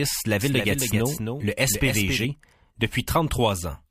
de la ville de Gatineau, le SPVG, depuis 33 ans.